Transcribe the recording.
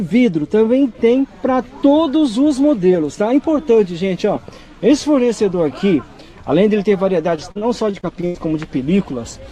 vidro. Também tem para todos os modelos, tá? Importante, gente, ó. Esse fornecedor aqui, Além de ter variedades não só de capinhas como de películas,